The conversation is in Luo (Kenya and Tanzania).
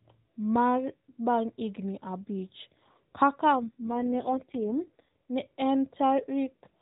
mar bang' igni abich kaka mane otim ne en tarik